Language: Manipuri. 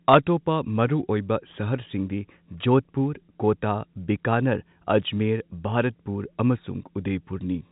ꯑꯇꯣꯞꯄ ꯃꯔꯨꯑꯣꯏꯕ ꯁꯍꯔꯁꯤꯡꯗꯤ ꯖꯣꯙꯄꯨꯔ, ꯀꯣꯇꯥ, ꯕꯤꯀꯥꯅꯦꯔ, ꯑꯖꯃꯦꯔ, ꯚꯥꯔꯠꯄꯨꯔ, ꯑꯃꯁꯨꯡ ꯎꯗꯢꯄꯨꯔꯅꯤ꯫